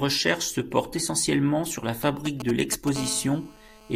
recherches se portent essentiellement sur la fabrique de l’exposition et